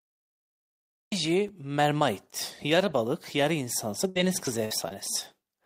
Fiji Mermaid, yarı balık, yarı insansı deniz kızı efsanesi.